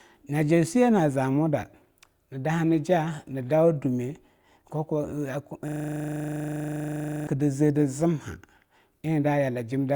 nii yosieai na zaa mu da ni daha nii jaa nii dawa dummeh ko kuwa kie zea daa zimha eing daa yaala jem